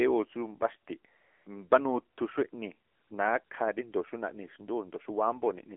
tsú mbáxti̱ꞌ, mbá nuthu xú eꞌnii̱, nákhá xurí ríndo̱o naꞌnii̱ xndú o̱ ndoo̱ xú wámbóo̱ neꞌnii̱